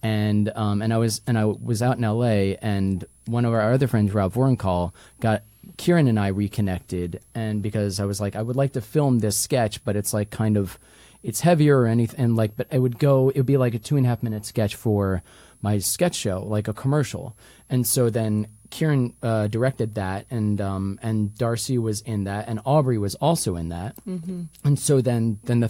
and um, and I was and I was out in L.A. and one of our other friends, Rob Vorenkall, got Kieran and I reconnected, and because I was like, I would like to film this sketch, but it's like kind of, it's heavier or anything, and like, but it would go, it would be like a two and a half minute sketch for my sketch show, like a commercial, and so then Kieran uh, directed that, and um, and Darcy was in that, and Aubrey was also in that, mm-hmm. and so then then the